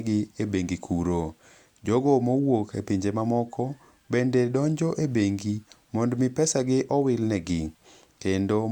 negi e bengi kuro. Jogo ma owuok e pinje ma moko bende donjo e bengi, mondo omi pesa gi owil negi. Kendo